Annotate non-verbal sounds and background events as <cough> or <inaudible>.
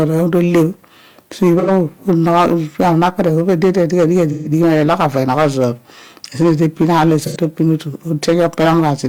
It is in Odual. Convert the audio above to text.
bho <unintelligible> siibha bho unoghoni paar obho ami na akol eedi edigh va bobo kar eru enogh ezoor edigh elogh maar enogho ezoor te pin otu opelam